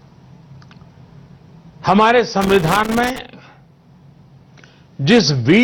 हमारे संविधान में जिस वी